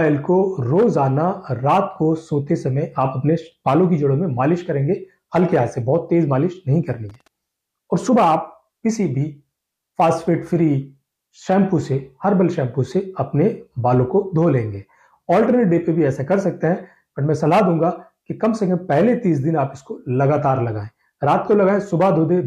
oil को रोजाना रात को सोते समय आप अपने बालों की जड़ों में मालिश करेंगे हल्के हाथ से बहुत तेज मालिश नहीं करनी है और सुबह आप किसी भी फास्फेट फ्री शैम्पू से हर्बल शैम्पू से अपने बालों को धो लेंगे ऑल्टरनेट डे पे भी ऐसा कर सकते हैं बट मैं सलाह दूंगा कि कम से कम पहले तीस दिन आप इसको लगातार लगाएं रात को लगाएं सुबह धो दे